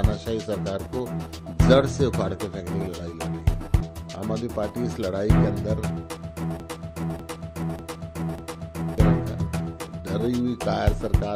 तानाशाही सरकार को जड़ से उखाड़ के फेंकने की लड़ाई लड़ रही है आम आदमी पार्टी इस लड़ाई के अंदर करके रखा डरी हुई कायर सरकार